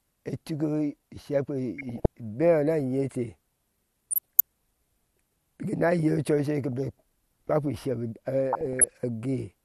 etuki ishekpe beyo na nyi ete biki na yei oco cek ke kpapi isheu a egee